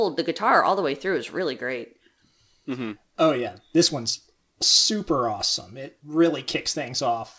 the guitar all the way through is really great. Mm-hmm. Oh yeah, this one's super awesome. It really kicks things off